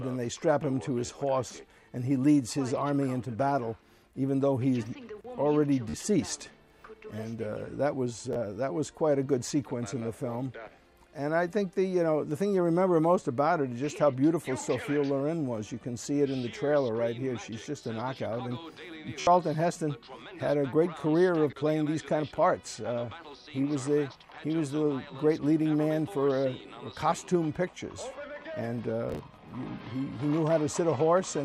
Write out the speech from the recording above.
and they strap him to his horse and he leads his army into battle, even though he's already deceased and uh, that was uh, that was quite a good sequence in the film. And I think the you know the thing you remember most about it is just how beautiful Sophia Loren was. You can see it in the trailer right here. She's just a knockout. And Charlton Heston had a great career of playing these kind of parts. Uh, he was the he was the great leading man for uh, costume pictures, and uh, he, he knew how to sit a horse